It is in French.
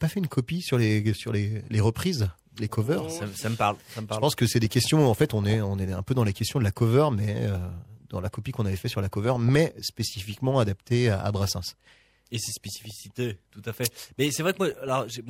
pas fait une copie sur les sur les reprises les covers. Oh, ça, me parle, ça me parle. Je pense que c'est des questions. En fait, on est on est un peu dans les questions de la cover, mais euh, dans la copie qu'on avait fait sur la cover, mais spécifiquement adaptée à, Brassens et ses spécificités, tout à fait. Mais c'est vrai que moi, alors